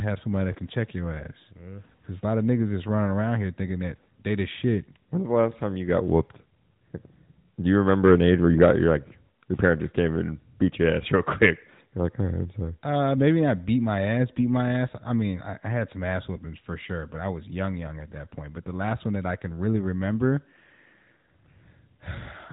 have somebody that can check your ass. Yeah. Cause a lot of niggas just running around here thinking that they the shit. When's the last time you got whooped? Like, do you remember an age where you got your like your parent just came in and beat your ass real quick? You're like, all right, I'm sorry. Uh, maybe not beat my ass, beat my ass. I mean, I, I had some ass whoopings for sure, but I was young, young at that point. But the last one that I can really remember,